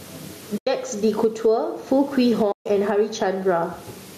Jacques De Coutre Foo Kwee Horng and Harichandra